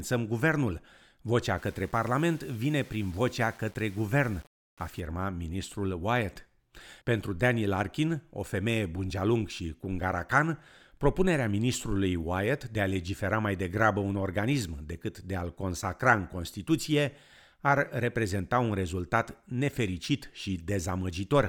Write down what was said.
guvernul. Vocea către Parlament vine prin vocea către guvern, afirma ministrul Wyatt. Pentru Daniel Arkin, o femeie bungealung și cungaracan, Propunerea ministrului Wyatt de a legifera mai degrabă un organism decât de a-l consacra în Constituție ar reprezenta un rezultat nefericit și dezamăgitor.